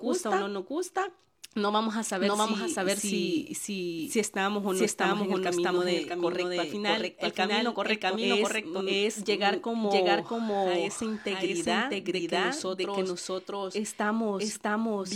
gusta o no nos gusta, no vamos a saber si, estamos o no estamos en el camino de correcto. Al final, el camino correcto es mm, llegar como a esa integridad de que nosotros estamos